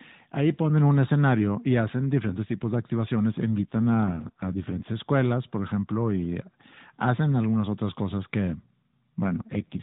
ahí ponen un escenario y hacen diferentes tipos de activaciones, invitan a, a diferentes escuelas, por ejemplo, y hacen algunas otras cosas que, bueno, X